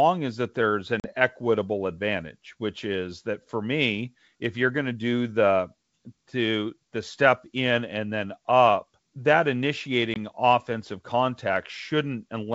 long as that there's an equitable advantage, which is that for me, if you're going to do the to the step in and then up, that initiating offensive contact shouldn't, unless